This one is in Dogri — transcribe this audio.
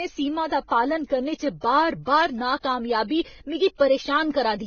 सीमा दा पालन करने च बार बार नाकामयाबी मिगी परेशान करा